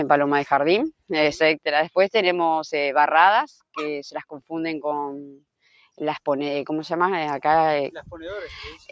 paloma de jardín, etc. Después tenemos barradas, que se las confunden con las pone, eh, ¿cómo se llama? Eh, acá, eh, las ponedoras.